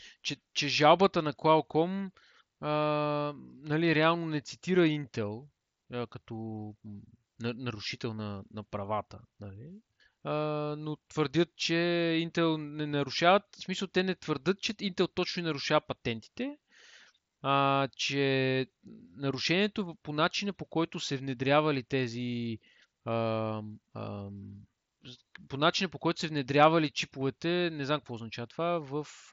че, че жалбата на Qualcomm нали, реално не цитира Intel а, като нарушител на, на правата. Нали? А, но твърдят, че Intel не нарушават, в смисъл те не твърдят, че Intel точно нарушава патентите, а, че нарушението е по начина по който се внедрявали тези а, а, по начина по който се внедрявали чиповете, не знам какво означава това, в